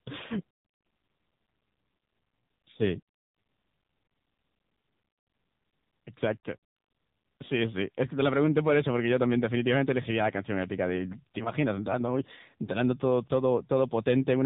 Sí, exacto. Sí, sí. Es que te la pregunté por eso, porque yo también definitivamente elegiría la canción épica. de- ¿te imaginas entrando, uy, entrando todo, todo, todo potente en una